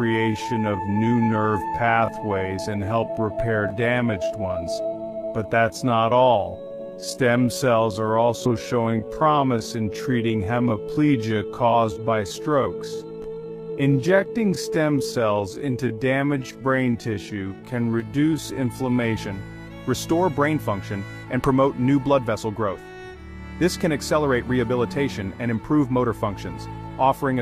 creation of new nerve pathways and help repair damaged ones. But that's not all. Stem cells are also showing promise in treating hemiplegia caused by strokes. Injecting stem cells into damaged brain tissue can reduce inflammation, restore brain function, and promote new blood vessel growth. This can accelerate rehabilitation and improve motor functions, offering a